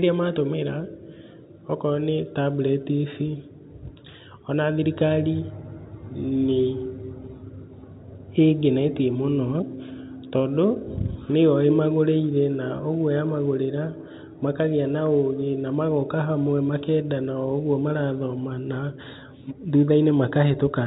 rĩrĩa matũmĩra okorwo nĩ tambureti ici, ona thirikari nĩ, ĩngenetie mũno tondũ nĩyo ĩmagũrĩire na ũguo yamagũrĩra, makagĩa na ũgĩ na magoka hamwe makendana o ũguo marathoma na, thutha-inĩ makahĩtũka